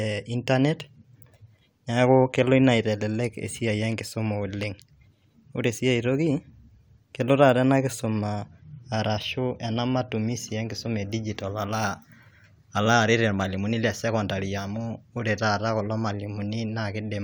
eeh internet. Neeku kelo inia aitelelek esiai enkisuma oleng'. Wore si ai toki, kelo taata ena kisuma arashu ena matumisi enkisuma edigitol aloo aret ilmalimuni le sekondari amuu wore taata kulo malimuni naa keidim